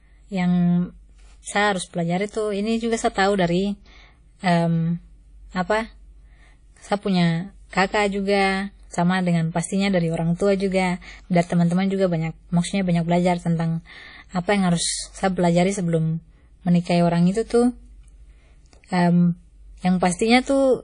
Yang sa harus pelajari tu ini juga sa tahu dari sa punya kaka juga sama dengan pastinya dari orang tua juga dari teman teman juga banyak maksudnya banyak belajar tentang apa yang harus sa pelajari sebelum menikahi orang itu tu yang pastinya tu